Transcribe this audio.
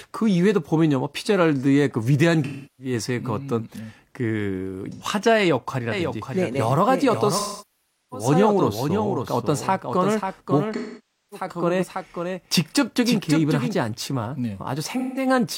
그 이외에도 보면요, 뭐피자랄드의그 위대한 개츠비에서의 그 음, 어떤 음, 네. 그 이제 화자의 역할이라든지 네네. 네. 여러 가지 어떤 원형으로서 그러니까 어떤 사건을 목격하고 사건에 직접적인 개입은 하지 않지만 네. 아주 생생한